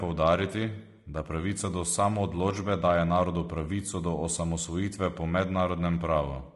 poudariti, da pravica do samoodločbe daje narodu pravico do osamosvojitve po mednarodnem pravu.